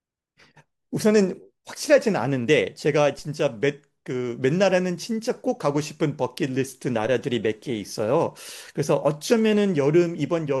우선은 확실하진 않은데, 제가 진짜 몇, 그, 몇 나라는 진짜 꼭 가고 싶은 버킷리스트 나라들이 몇 개 있어요. 그래서 어쩌면은 여름, 이번